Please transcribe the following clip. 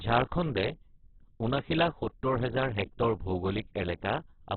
ঝাৰখণ্ডে ৭৯,৭০,০০০ হেক্টৰ ভৌগোলিক এলেকা